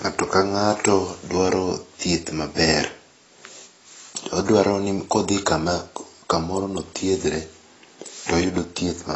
Ng'ato ka ng'ato dwaro thieth maber. Odwaro ni kodhi kamoro nothiedhre, toyud thieth